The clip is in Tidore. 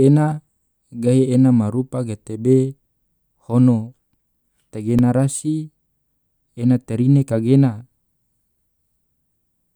ena gahi ena ma rupa gatebe hono tegena rasi ena tarine kagena.